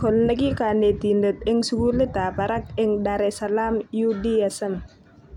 nekikonetidet eng sukulit tab barak eng Dar es Salam UDSM.